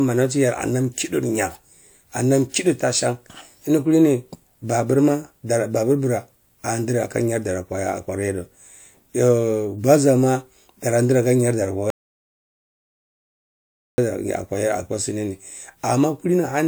minority yar ani nam khidi niyar ani-nam khidi ta shan eni kabini, babur ma, babur bura anti dara kah yardir gwozar ma dara dir aka nyar dar, amma kulini ahani